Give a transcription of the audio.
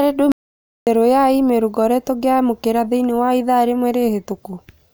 ndũmĩrĩri njerũ ya i-mīrū ngoretwo ngĩamũkĩra thĩinĩ wa ithaa rĩmwe rĩhĩtũku?